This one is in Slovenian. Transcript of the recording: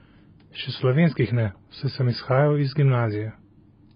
Še slovenskih ne, saj sem izhajal iz gimnazije.